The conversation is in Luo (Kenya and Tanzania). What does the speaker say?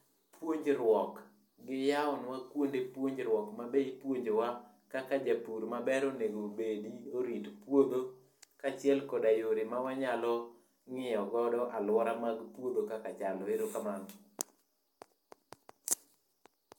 puonjruok, giyawnwa kuonde puonjruok mabe ipuonjowa kaka japur maber onego obedi orit puodho kachiel kod yore ma wanyalo ngiyogo aluora mar puodho kaka chalo. Erokamano